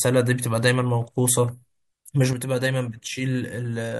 الرسالة دي بتبقى دايما موقوصة مش بتبقى دايما بتشيل ال-